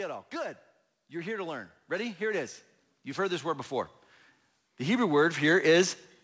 at all. Good. You're here to learn. Ready? Here it is. You've heard this word before. The Hebrew word here is